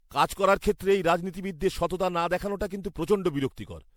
কাজ করার ক্ষেত্রে এই রাজনীতিবিদদের সততা না দেখানোটা কিন্তু প্রচণ্ড বিরক্তিকর।